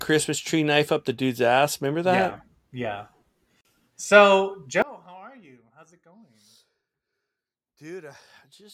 Christmas tree knife up the dude's ass. Remember that? Yeah. Yeah. So Joe, how are you? How's it going? Dude, uh, just